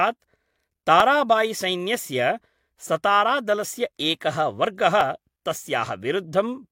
ताराबायिसैन्यस्य सतारादलस्य एकः वर्गः तस्याः विरुद्धं